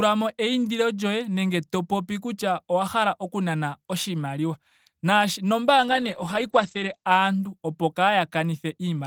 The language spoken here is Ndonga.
tulamo eindilo lyoye nenge to popi kutya owa hala oku nana oshimaliwa. Naashi nombaanga nee ohayi kwathele aantu opo kaaya kanithe iimaliwa